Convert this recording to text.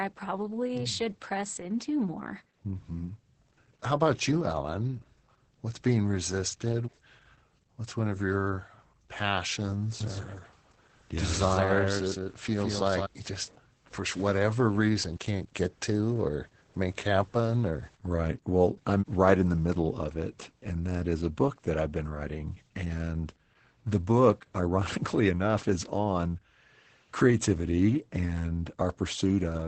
I probably mm-hmm. should press into more. Mm-hmm. How about you, Ellen? What's being resisted? What's one of your passions or yeah. desires that feels like you just for whatever reason can't get to or make happen or right well i'm right in the middle of it and that is a book that i've been writing and the book ironically enough is on creativity and our pursuit of